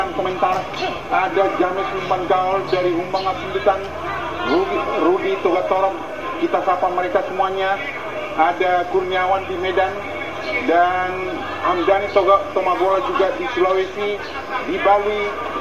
komentar. Ada James Umban Gaul dari Umbang Asundutan, Rudi, Rudi Togatorong, kita sapa mereka semuanya. Ada Kurniawan di Medan, dan Hamdani Tomagola juga di Sulawesi, di Bali,